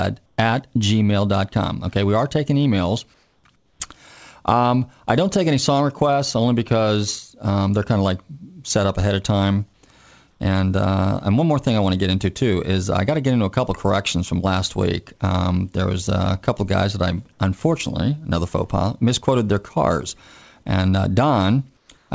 at gmail.com. Okay, we are taking emails. Um, I don't take any song requests only because um, they're kind of like set up ahead of time. And uh, and one more thing I want to get into too is I got to get into a couple corrections from last week. Um, there was a couple guys that I unfortunately another faux pas misquoted their cars, and uh, Don,